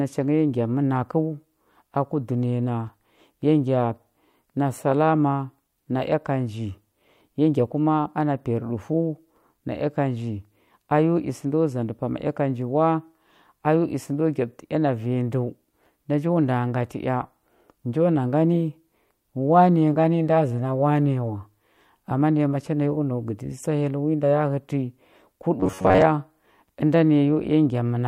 nacha nga ya ngya mənakəu aku dunəya na ya ngya na salama naea ka ji ea ngya kuma ana piyarɗufəu naea ka nji a yo i sə ndo zandə pama ea ka nji wa yo i sə ndo gyaɓətəɛa na vanya ndəu njo nda ngatə ea njo na wani ngani nda zə na wani wa ama naya macha nayo nau gəditsə tsa hyell wi nda ya hətə ku ɗufwa ya ənda naya yo i ya ngya